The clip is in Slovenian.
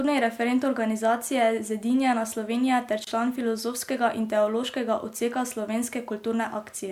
referent organizacije Zedinjena Slovenija ter član filozofskega in teološkega odseka Slovenske kulturne akcije.